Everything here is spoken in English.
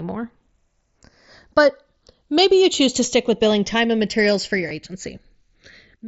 anymore. But maybe you choose to stick with billing time and materials for your agency.